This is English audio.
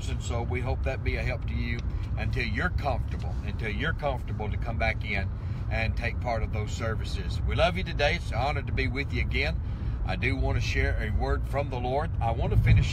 And so we hope that be a help to you until you're comfortable, until you're comfortable to come back in and take part of those services. We love you today. It's an honor to be with you again. I do want to share a word from the Lord. I want to finish